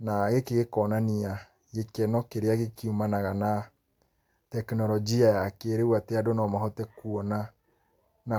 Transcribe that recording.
Na gĩkĩ gĩkonania gĩkeno kĩrĩa gĩkiumanaga na tekinoronjia ya kĩrĩu, atĩ andũ nomahote kuona, na